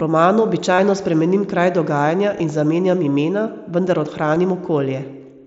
romanu običajno spremenim kraj dogajanja in zamenjam imena, vendar ohranim okolje.